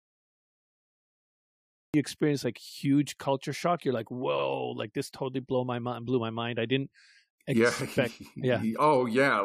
you experienced like huge culture shock? You're like, whoa, like this totally blew my mind, blew my mind. I didn't expect. Yeah. yeah. oh, yeah.